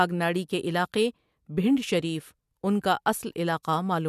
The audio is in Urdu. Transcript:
بھاگ ناڑی کے علاقے بھنڈ شریف ان کا اصل علاقہ معلوم